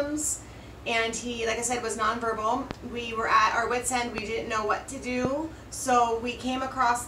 and he like I said was nonverbal. We were at our wits end, we didn't know what to do. So we came across